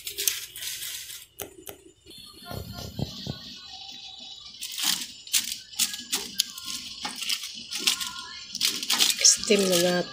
steam na